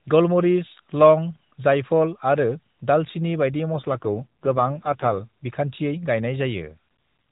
"गलमरिस, लौंग, जायफल आरो दालचीनी बायदि मस्लाखौ गोबां-आथाल बिखान्थियै गायनाय जायो।"